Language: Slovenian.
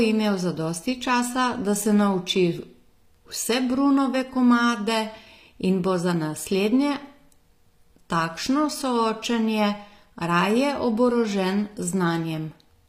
imel zadosti časa, da se nauči vse Brunove komade in bo za naslednje takšno soočenje raje oborožen z znanjem.